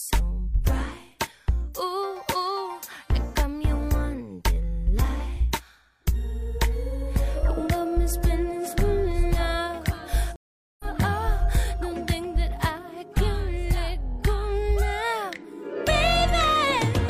so bright. Ooh.